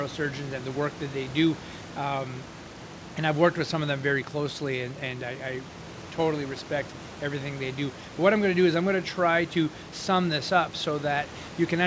neurosurgeons and the work that they do. Um, and I've worked with some of them very closely, and and I, I totally respect everything they do. But what I'm going to do is I'm going to try to sum this up so that you can